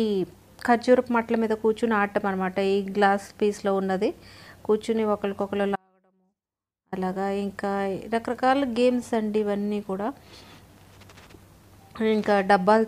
ఖర్జూరపు మట్టల మీద కూర్చుని ఆడటం అనమాట ఈ గ్లాస్ పీస్లో ఉన్నది కూర్చుని ఒకరికొకరు అలాగా ఇంకా రకరకాల గేమ్స్ అండి ఇవన్నీ కూడా ఇంకా డబ్బాలతో